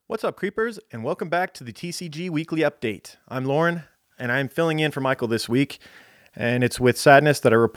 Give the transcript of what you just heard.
What's up, creepers, and welcome back to the TCG Weekly Update. I'm Lauren, and I'm filling in for Michael this week. And it's with sadness that I